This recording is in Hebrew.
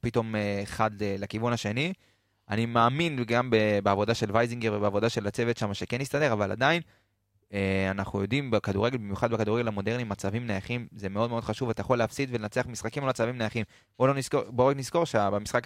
פתאום אה, אחד אה, לכיוון השני. אני מאמין גם בעבודה של וייזינגר ובעבודה של הצוות שם שכן יסתדר, אבל עדיין, uh, אנחנו יודעים בכדורגל, במיוחד בכדורגל המודרני, מצבים נייחים זה מאוד מאוד חשוב, אתה יכול להפסיד ולנצח משחקים על מצבים נייחים. בואו לא נזכור, בוא נזכור שבמשחק